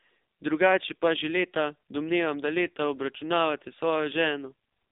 Drugače pa že leta, domnevam, da leta, obračunavate s svojo ženo.